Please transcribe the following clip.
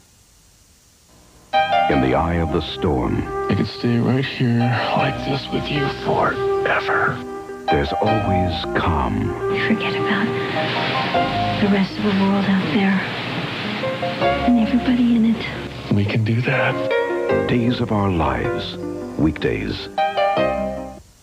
in the eye of the storm. I could stay right here like this with you forever. There's always calm. You forget about the rest of the world out there and everybody in it. We can do that. Days of Our Lives, weekdays